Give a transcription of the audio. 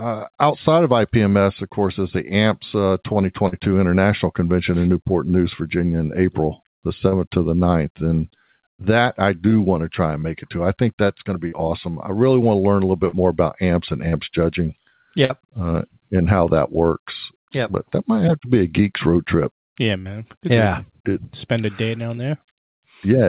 uh outside of IPMS, of course, is the AMPS uh, 2022 International Convention in Newport News, Virginia, in April the 7th to the 9th. And that I do want to try and make it to. I think that's going to be awesome. I really want to learn a little bit more about AMPS and AMPS judging. Yep. Uh, and how that works. Yeah. But that might have to be a geeks road trip. Yeah, man. yeah. It, spend a day down there. Yeah,